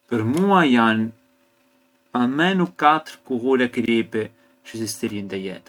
Për mua janë almenu katër kullure kripi çë sistirjën te jeta